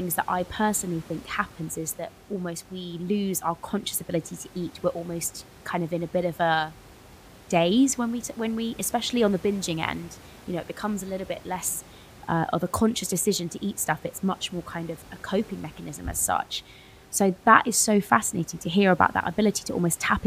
things that I personally think happens is that almost we lose our conscious ability to eat. We're almost kind of in a bit of a daze when we when we especially on the binging end you know it becomes a little bit less uh, of a conscious decision to eat stuff it's much more kind of a coping mechanism as such so that is so fascinating to hear about that ability to almost tap